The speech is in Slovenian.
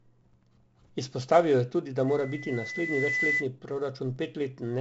Izpostavil je tudi, da mora biti naslednji večletni proračun petleten,